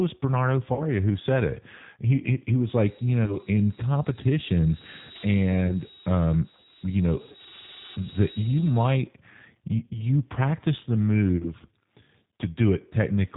was Bernardo Faria who said it. He he, he was like, you know, in competition, and um, you know, that you might you, practice the move to do it technically